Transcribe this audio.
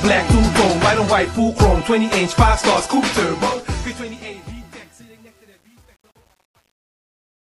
black, two chrome, white on white, full chrome, 20 inch, five stars, coupe turbo, 328 V deck, sitting next to that V spec, double R, blade black on